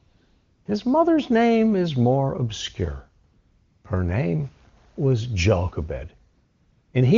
His mother's name is more obscure. Her name was Jochebed, in